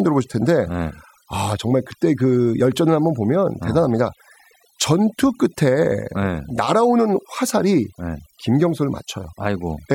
들어보실 텐데 예. 아 정말 그때 그 열전을 한번 보면 어. 대단합니다. 전투 끝에 네. 날아오는 화살이 네. 김경수를 맞춰요. 아이고.